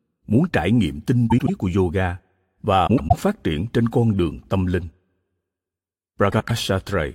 muốn trải nghiệm tinh túy của yoga và muốn phát triển trên con đường tâm linh. Prakash